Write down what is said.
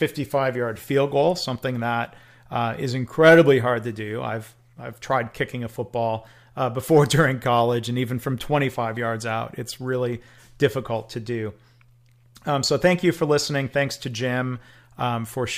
55 yard field goal, something that uh, is incredibly hard to do. I've, I've tried kicking a football uh, before during college and even from 25 yards out. It's really difficult to do. Um, so thank you for listening. Thanks to Jim um, for